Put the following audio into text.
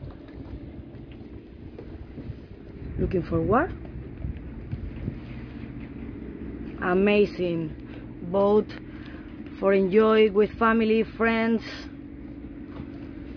Looking forward amazing boat for enjoy with family friends